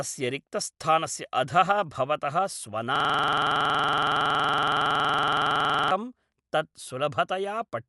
अस्य रिक्तस्थानस्य अधः भवतः स्वनाम इत्थं तत् सुलभतया